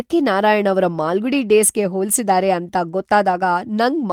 RK. Narayan ಅವ್ರ ಮಾಲ್ಗುಡಿ ಡೇಸ್‌ಗೆ ಹೋಲ್ಸಿದಾರೆ ಅಂತ ಗೊತ್ತಾದಾಗ ನಂಗ್‌